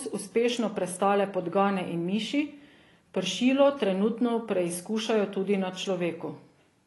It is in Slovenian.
uspešno prestale podgane in miši, pršilo trenutno preizkušajo tudi na človeku.